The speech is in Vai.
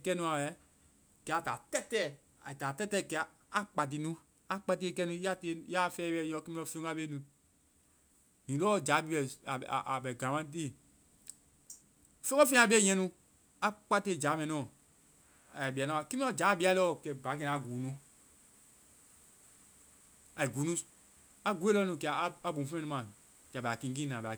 kɛnu a wɛ, kɛ a ta tɛtɛ. Ai ta a tɛtɛ kia, a kpati nu. A kpatiie kɛ nu ya fɛe, i lɔ kimu feŋ wa be nu. Hiŋi lɔ jaa mɛ nu a bɛ guarantee feŋ ngo feŋ a bee hɛŋ nu, a kpatiie jaa mɛ nuɔ, a ya biana wa. Kiimu lɔɔ jáa a bia lɔɔ, kɛ páakenaa a gúu nu. Ai gúu nu. A guue lɔɔ nu kɛ a buŋ feŋ nu ma. Kɛ a bɛ a kiinkiin na. A bɛ a